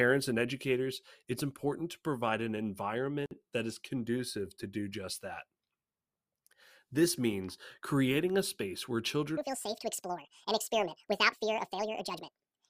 parents and educators, it's important to provide an environment that is conducive to do just that. This means creating a space where children feel safe to explore and experiment without fear of failure or judgment.